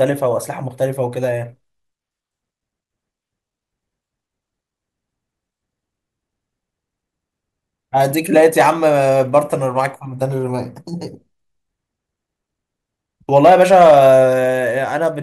مختلفه واسلحه مختلفه وكده يعني هديك لقيت يا عم آه، بارتنر معاك في ميدان الرماية والله يا باشا آه، انا